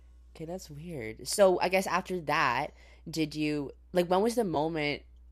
Okay, that's weird. So I guess after that, did you like when was the moment